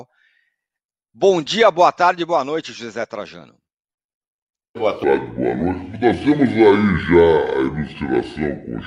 Bom dia, boa tarde, boa noite, José Trajano. Boa tarde, boa noite. Nós temos aí já a ilustração com os